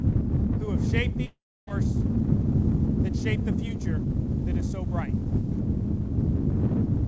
who have shaped the Force that shaped the future that is so bright.